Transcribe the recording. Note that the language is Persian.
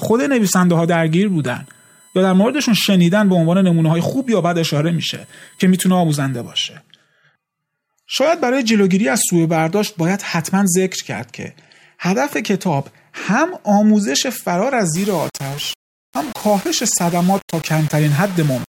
خود نویسنده ها درگیر بودن یا در موردشون شنیدن به عنوان نمونه های خوب یا بد اشاره میشه که میتونه آموزنده باشه شاید برای جلوگیری از سوء برداشت باید حتما ذکر کرد که هدف کتاب هم آموزش فرار از زیر آتش هم کاهش صدمات تا کمترین حد